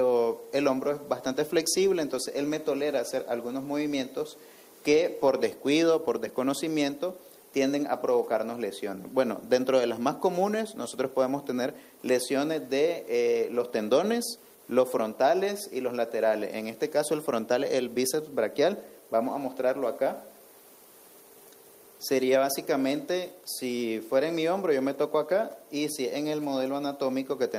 pero el hombro es bastante flexible, entonces él me tolera hacer algunos movimientos que por descuido, por desconocimiento, tienden a provocarnos lesiones. Bueno, dentro de las más comunes, nosotros podemos tener lesiones de eh, los tendones, los frontales y los laterales. En este caso, el frontal, el bíceps braquial, vamos a mostrarlo acá sería básicamente, si fuera en mi hombro, yo me toco acá, y si en el modelo anatómico que